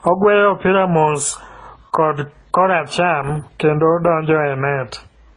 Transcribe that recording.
Ogweyo opira mos kocho kora cham kendo donjo e net.